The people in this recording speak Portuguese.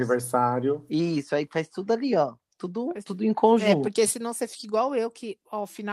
aniversário. Isso, aí faz tudo ali, ó. Tudo, tudo em conjunto. É, porque senão você fica igual eu, que ó, final